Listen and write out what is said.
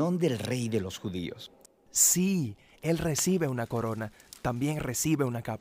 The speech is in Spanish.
del rey de los judíos. Sí, Él recibe una corona, también recibe una capa.